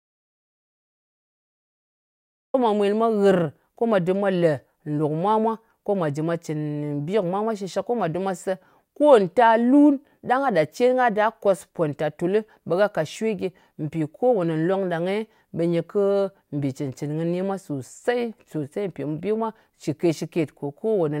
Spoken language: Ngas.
mwà mwen mwa ghɨr ko mwà dɨm mwa lē nlu kɨ mwa mwa. Ko mwa jɨ mwa cɨn bi kɨ mwa mwa shɨshɨk, ko mwa dɨm mwa se. Ko nta lun ɗang a ɗa cen kwa da kos pò ntàtulɨ ɓe gha ka shwe gyɨ. Mpì ko wani nlong ɗang e ɓe nyɨ kɨ mbì cɨn-cɨn kɨni mwa sosey, sòsey. Mpì kèn bi mwa shɨkèt-shɨkèt. Kò ko wane